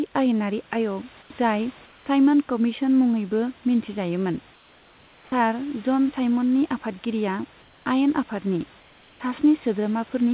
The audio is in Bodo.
आयेनारि आय'ग, जाय साइमन कमीशन मुङैबो मिन्थिजायोमोन, सार ज'न साइमननि आफादगिरियाव आयेन आफादनि सास्नि सोद्रोमाफोरनि